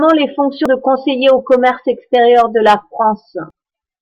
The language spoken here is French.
les fonctions de Conseiller au Commerce Extérieur de la France.